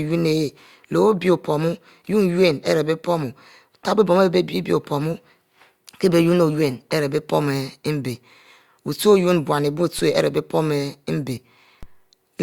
ari hay leh obie opom, unnie ari pomu, utubiuo bon ari abie bet bie otine biun ari bie-bie opomu kie bie uinne ari bie pomu mbe wu chu oyenn biunn abiu ari bie pomu mbe